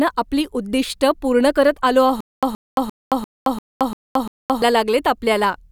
आपली उद्दिष्टं पूर्ण करत आलो आहोत लागलेत आपल्याला!